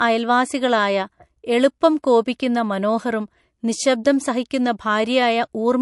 അയൽവാസികളായ എളുപ്പം കോപിക്കുന്ന മനോഹറും നിശ്ശബ്‌ദം സഹിക്കുന്ന ഭാര്യയായ